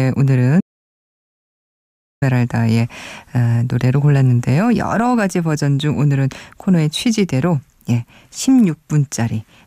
오늘은 에스메랄다의 어, 노래로 골랐는데요. 여러 가지 버전 중 오늘은 코너의 취지대로 예, 16분짜리